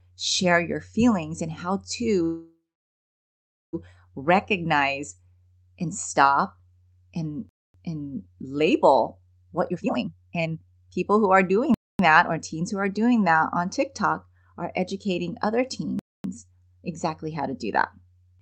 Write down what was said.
share your feelings and how to recognize and stop and and label what you're feeling. And people who are doing that or teens who are doing that on TikTok are educating other teens exactly how to do that.